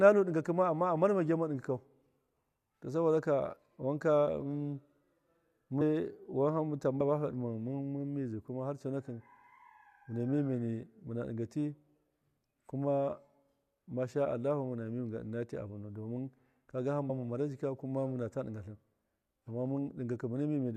ndi digaika ndi diyaka amma a murmur gyama digikou to saboda haka wanka mundai aghama tamba ya bafaa diman mun mun midzihi kuma har coonaki vuuna mdmdni muna diga tii kuma masha allah muna miyawan intii avanuwan kagu hamba mumara jika kuma diga ri vuuna mdmdni